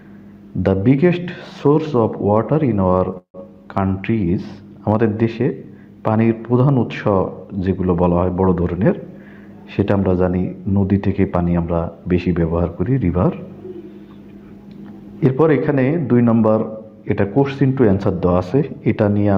the biggest source of water in our country is আমাদের দেশে পানির প্রধান উৎস যেগুলো বলা হয় বড় ধরনের সেটা আমরা জানি নদী থেকে পানি আমরা বেশি ব্যবহার করি রিভার এরপর এখানে দুই নম্বর এটা কোশ্চিন টু অ্যান্সার দেওয়া আছে এটা নিয়ে